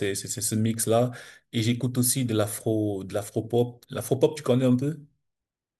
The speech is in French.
c'est c'est c'est ce mix-là. Et j'écoute aussi de l'afro, de l'afro-pop. L'afro-pop, tu connais un peu?